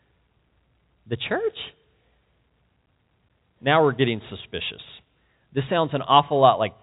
the church. Now we're getting suspicious. This sounds an awful lot like